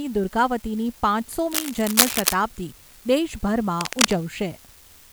દુર્ગાવતીની પાંચસોમી જન્મશતાબ્દી દેશભરમાં ઉજવશે.